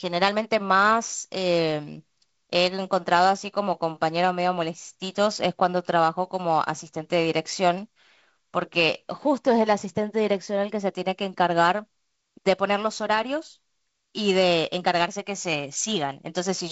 generalmente más eh, he encontrado así como compañeros medio molestitos es cuando trabajo como asistente de dirección porque justo es el asistente direccional que se tiene que encargar de poner los horarios y de encargarse que se sigan. Entonces, si